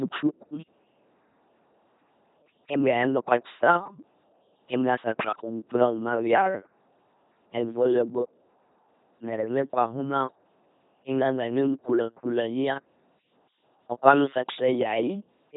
obuthuku ingeghenda okwakyisahu ingasatha omupira womwebyalha, evolleyball, neryo nikwa ahuhu nahu inganganimukulhakulhania okwemisathire yaye